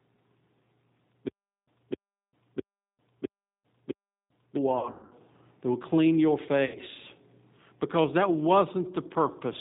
water that will clean your face because that wasn't the purpose